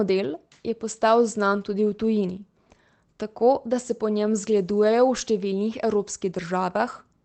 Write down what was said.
model je postal znan tudi v tujini, tako da se po njem zgledujejo v številnih evropskih državah,